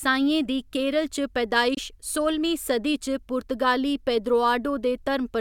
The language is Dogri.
ईसाइयें दी केरल च पैदायश सोह्‌लमीं सदी च पुर्तगाली पेदरोआडो दे धर्म